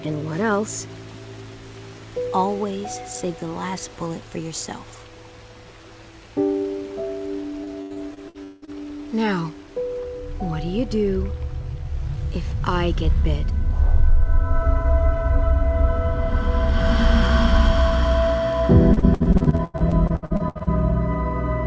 And what else? Always save the last bullet for yourself. Now, what do you do if I get bit?